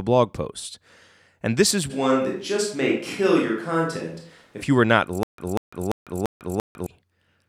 blog post. And this is one that just may kill your content if you are not locked